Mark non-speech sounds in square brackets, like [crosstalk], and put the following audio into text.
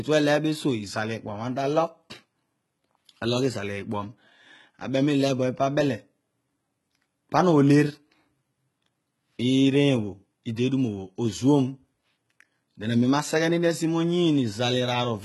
e̱le̱e̱bo esuo, izal ikpuom mo bho ta logh, ta logh izal, ulogh zial ikpuom [hesitation] aḅe mi ile̱e̱bo ipa bho abche pana iteeny obho idi tedum otho ozuom, den, amen asaghe, nini osimoyin ni izal ni raar